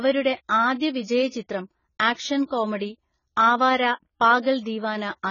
അവരുടെ ആദ്യ വിജയചിത്രം ആക്ഷൻ കോമഡി, ആവാര പാഗൽ ദീവാന